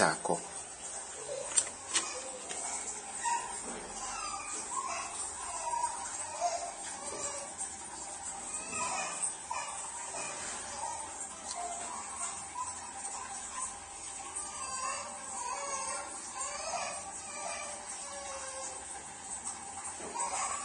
machako.